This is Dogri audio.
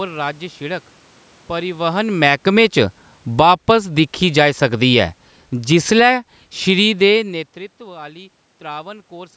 राज्य सिड़क परिवहन मैह्‌‌‌कमे च बापस दिक्खी जाई सकदी ऐ, जिसलै श्री दे नेतृत्व आह्‌‌‌ली त्रावणकोर